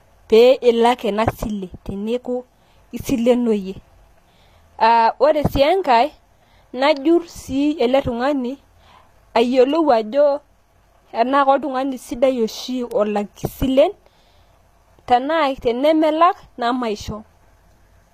pee ilak ena sile teneaku isilenoyie. Aah ore sii enkae najurr sii ele tung`ani ayiolou ajo tenaa koltung`ani sidai oshi olak isilen, tenaa tenemelak nemaisho.